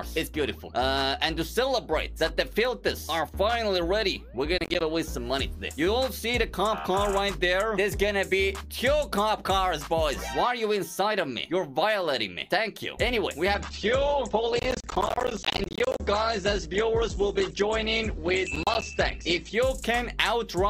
It's beautiful. Uh, and to celebrate that the filters are finally ready, we're gonna give away some money today. You'll see the cop car right there. There's gonna be two cop cars, boys. Why are you inside of me? You're violating me. Thank you. Anyway, we have two police cars, and you guys as viewers will be joining with Mustangs. If you can outrun